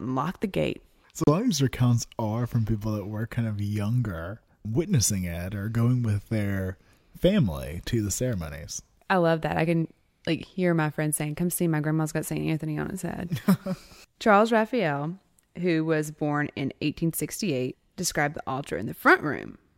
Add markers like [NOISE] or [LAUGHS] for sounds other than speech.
and lock the gate. So a lot of these accounts are from people that were kind of younger, witnessing it or going with their family to the ceremonies. I love that. I can like hear my friends saying, Come see, my grandma's got St. Anthony on his head. [LAUGHS] Charles Raphael, who was born in 1868, described the altar in the front room.